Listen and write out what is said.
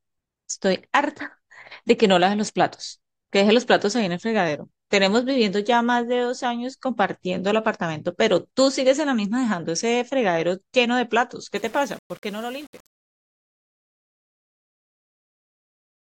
estoy harta de que no laves los platos, que dejes los platos ahí en el fregadero. Tenemos viviendo ya más de dos años compartiendo el apartamento, pero tú sigues en la misma dejando ese fregadero lleno de platos. ¿Qué te pasa? ¿Por qué no lo limpias?